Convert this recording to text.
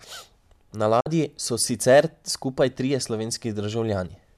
Na ladji so sicer skupaj trije slovenski državljani.